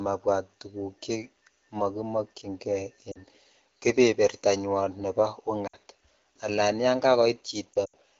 amabwaa tuguk chemokimokyin kei kebebertanywan en ungat alan yan kakoit chito